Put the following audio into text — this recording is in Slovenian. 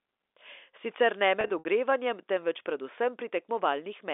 Sicer ne med ogrevanjem, temveč predvsem pri tekmovalnih